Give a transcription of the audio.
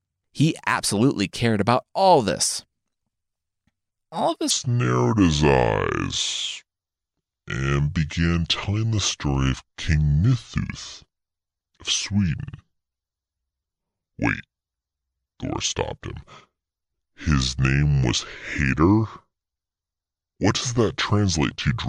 He absolutely cared about all this. Alvis narrowed his eyes and began telling the story of King Nithuth of Sweden. Wait, Thor stopped him. His name was Hater? What does that translate to